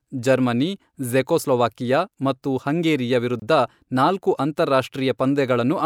Germany, Czechoslovakia ಮತ್ತು ಹಂಗೇರಿಯ ವಿರುದ್ಧ ನಾಲ್ಕು ಅಂತಾರಾಷ್ಟ್ರೀಯ ಪಂದ್ಯಗಳನ್ನು